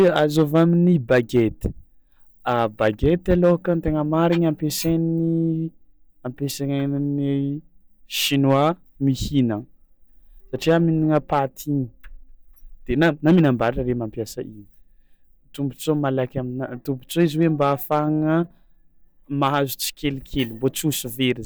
azo avy amin'ny bagety a bagety alôhaka tegna marigny ampiasainy ampiasaigna any amin'ny chinois mihinagna satria mihinagna paty igny de na na mihinam-bary zare mampiasa igny, tombontsoa malaky amina- tombontsoa izy hoe mba ahafahagna majazo tsikelikely mbô tsy hosy very